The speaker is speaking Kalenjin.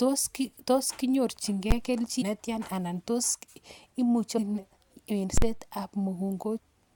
kiyorchin gei keljin netya ana imuchei minset ab mugungok